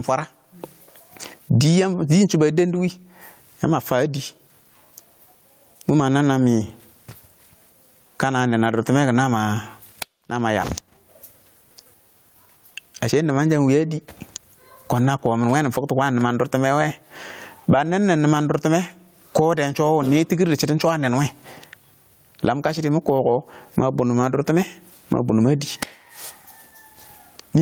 fwərə, dɪ yəm dɪ, mʊ mə nəm nəm mɪ kənə ə nɛn ə dʊr tɪmmɛ kʊ nə, nə mə yərɪm, ə shɛ nɪ mən shə ɪng wɪɪ ə dɪ kɔn nə kɔmɪn wɛ nɪ fʊktɔ kwən nɪmən dʊrtɪmmɛ wɛ, bə nɛn nɛn nɪmən dʊr tɪmmɛ, kɔɔ dɛn ɪng shɔ wɔ nɛ tɪkɪr shɔ ə nɛn wɛ ləm kəshɪ dɪ mɪ kɔkɔ mə bɔrʊn ə dʊr tɪmmɛ mə bʊnʊnə dɪɪ